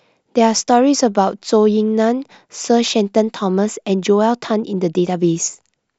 there are stories about Zhou Ying Nan Sir Shenton Thomas and Joel Tan in the database